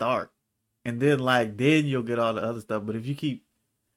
start. And then like then you'll get all the other stuff. But if you keep